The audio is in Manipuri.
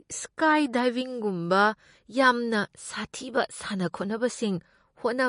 ꯁ꯭ꯀꯥꯏꯗꯥꯏꯚꯤꯡꯒꯨꯝꯕ ꯌꯥꯝꯅ ꯁꯥꯊꯤꯕ ꯁꯥꯟꯅ ꯈꯣꯠꯅꯕꯁꯤꯡ ꯍꯣꯠꯅꯕꯗ